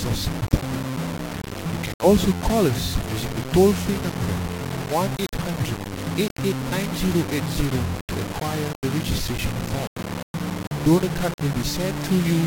Resource Center. You can also call us using the toll-free number one 800 889 to inquire the registration form. Donor card will be sent to you